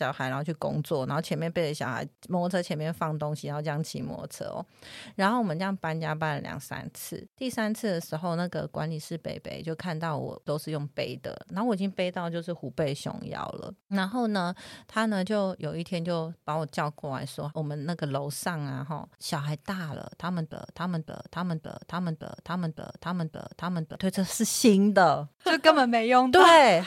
小孩，然后去工作，然后前面背着小孩，摩托车前面放东西，然后这样骑摩托车哦。然后我们这样搬家搬了两三次，第三次的时候，那个管理室北北就看到我都是用背的，然后我已经背到就是虎背熊腰了。然后呢，他呢就有一天就把我叫过来说，我们那个楼上啊哈，小孩大了，他们丢推车是新的，就根本没用。对，